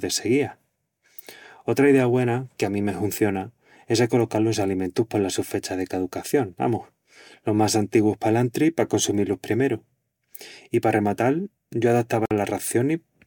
desseguía. Otra idea güena, que a mí me hunciona, es acolocal los alimentus pola su fecha de caducación, amus... los más antiguus palantri pa consumí-lus primeru. I pa arrematal, yo adatava las racionis